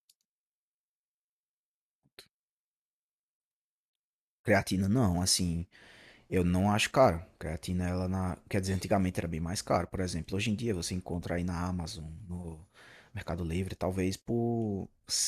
Creatina não, assim. Eu não acho caro. Creatina, ela na. Quer dizer, antigamente era bem mais caro. Por exemplo, hoje em dia você encontra aí na Amazon, no Mercado Livre, talvez por. s-